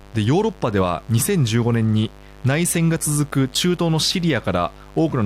で、ヨーロッパでは2015年に内戦が続く中東のシリアから多くの